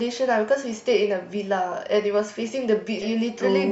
lah because we stayed in a villa and it was facing the beach you literally